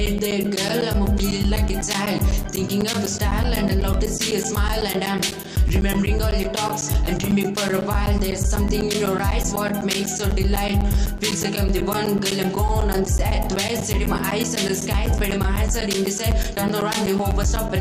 hey there, girl, I'm a feeling like a child. Thinking of a style, and I love to see a smile, and I'm Remembering all your talks and dreaming for a while There's something in your eyes what makes your delight Feels like I'm the one girl I'm gone on this earth West City my eyes on the sky Spreading my hands are in the air Turn around the hope was up and